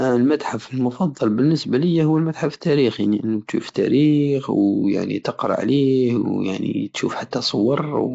المتحف المفضل بالنسبة لية هو المتحف التاريخي لأنو تشوف التاريخ يعني وتقرى عليه ويعني تشوف حتى الصور وهدا